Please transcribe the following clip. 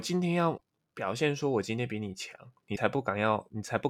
今天要。表现说，我今天比你强，你才不敢要，你才不